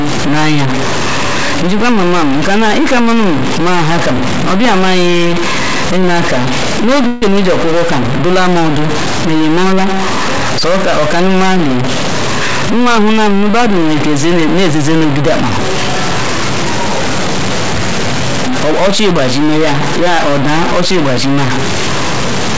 naya. Njikwa mamam ma ekamanum Nhakam obiya ma Nye iya ka nu oge me ye okwu ogwo kam du- Lam ordu me ye me ola. Okanum ma le nu anwa humam nu badu nweruuke neje nu ogbudu ankpa odah ochi gbaji mea,